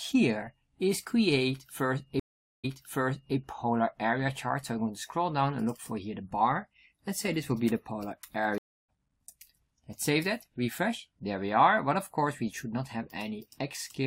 here is create first a polar area chart. So I'm going to scroll down and look for here the bar. Let's say this will be the polar area Let's save that, refresh, there we are. But of course we should not have any X scale